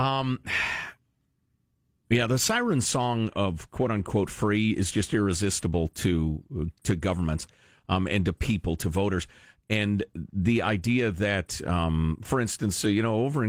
Um, yeah, the siren song of "quote unquote" free is just irresistible to to governments um, and to people, to voters, and the idea that, um, for instance, uh, you know, over in